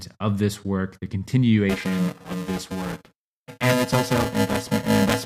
of this work, the continuation of this work, and it's also investment an investment